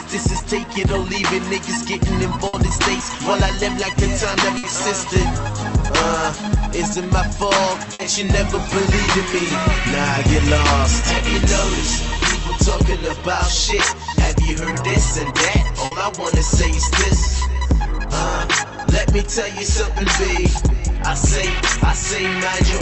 this is take it or leave it. Niggas getting involved in states while I live like the time never existed. Is it my fault that you never believed in me? Now nah, I get lost. Have you noticed people talking about shit? Have you heard this and that? All I wanna say is this. Uh, let me tell you something, big. I say, I say, mind your